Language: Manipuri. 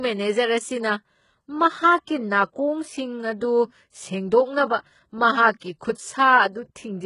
ꯃꯦꯅꯦꯖꯔ ꯑꯁꯤꯅ ꯃꯍꯥꯛꯀꯤ ꯅꯥꯀꯣꯡꯁꯤꯡ ꯑꯗꯨ ꯁꯦꯡꯗꯣꯛꯅꯕ ꯃꯍꯥꯛꯀꯤ ꯈꯨꯠꯁꯥ ꯑꯗꯨ